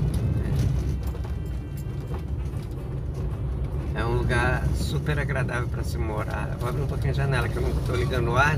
É um lugar super agradável para se morar. Vou abrir um pouquinho a janela, que eu não estou ligando o ar,